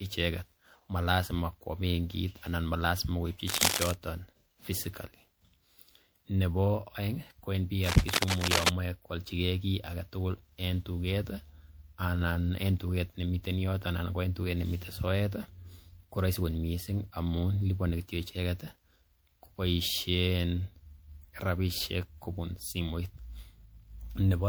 icheget. Ma lazima kwo bengit anan ma lazima koipchi chichotet physically nebo oeng ko en bikab Kisumu yon moche koalchige kiit age tugul en tuget nemiten yoto anan en tuget nemiten soet koroisi kot mising amun liponi kityo icheget koboisiein rabishek kobun simoit. Nebo